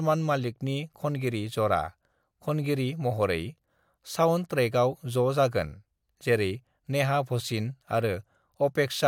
अरमान मल्लिकनि खनगिरि जरा, खनगिरि महरै साउंडट्रैकआव ज' जागोन, जेरै नेहा भसीन आरो अपेक्षा